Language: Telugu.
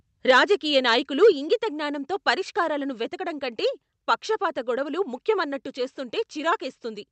రాజకీయ నాయకులు ఇంగిత జ్ఞానంతో పరిష్కారాలను వెతకటం కంటే పక్షపాత గొడవలు ముఖ్యమన్నట్టు చేస్తుంటే చిరాకేస్తుంది.